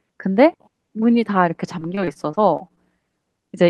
근데 문이 다 이렇게 잠겨 있어서, 이제